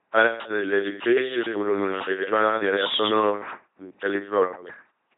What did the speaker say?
Parte delle riprese furono effettuate a Sonora, in California.